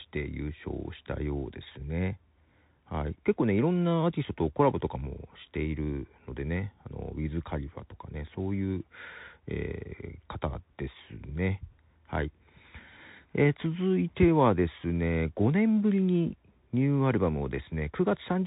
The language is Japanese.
して優勝したようですね。はい、結構ねいろんなアーティストとコラボとかもしているのでねあのウィズ・カリファとかねそういう、えー、方ですね。はい、えー、続いてはですね5年ぶりにニューアルバムをですね9月30